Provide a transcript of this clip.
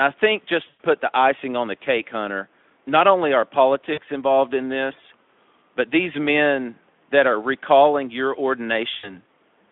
I think just put the icing on the cake, Hunter, not only are politics involved in this, but these men that are recalling your ordination